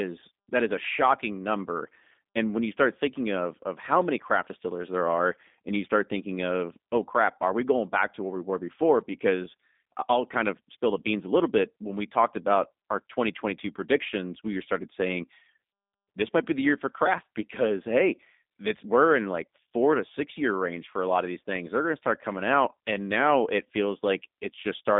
is that is a shocking number. And when you start thinking of of how many craft distillers there are, and you start thinking of, oh crap, are we going back to where we were before? Because I'll kind of spill the beans a little bit. When we talked about our 2022 predictions, we started saying this might be the year for craft because hey, that's we're in like four to six year range for a lot of these things. They're going to start coming out, and now it feels like it's just starting